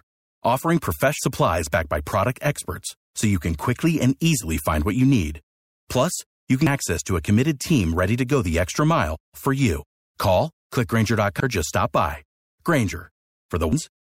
offering professional supplies backed by product experts so you can quickly and easily find what you need. Plus, you can access to a committed team ready to go the extra mile for you. Call, clickgrainger.com, or just stop by. Grainger for the ones